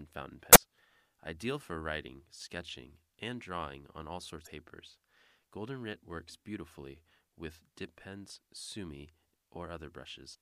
in fountain pens, ideal for writing, sketching, and drawing on all sorts papers. Goldenritt works beautifully with dip pens, sumi, or other brushes.